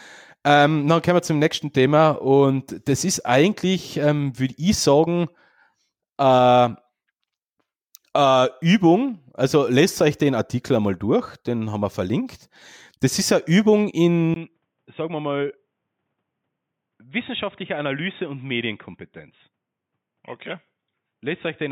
Ähm, dann kommen wir zum nächsten Thema und das ist eigentlich, ähm, würde ich sagen, äh, äh, Übung, also lest euch den Artikel einmal durch, den haben wir verlinkt. Das ist eine Übung in, sagen wir mal, wissenschaftlicher Analyse und Medienkompetenz. Okay. Lest euch den